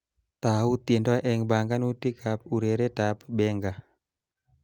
Tau tiendo eng banganutikab ureretab Benga